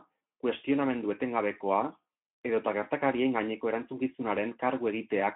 kuestionamendu etengabekoa edota gertakariaren gaineko erantzukizunaren kargu egitea